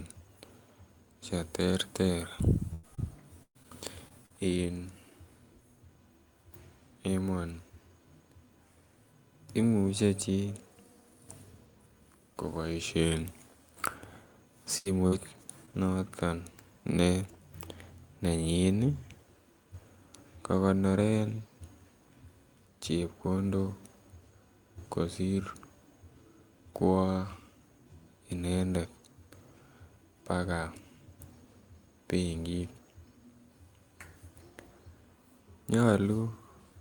Che terter en emoni imuche chi koboisien simoit ne nenyin kogonoren chepkondok kosir kwo inendet baka benkit nyolu